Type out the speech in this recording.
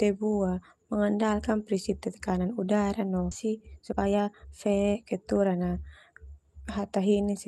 Mengandalkan prinsip tekanan udara no filtarsi supaya fe kotoran na hataheni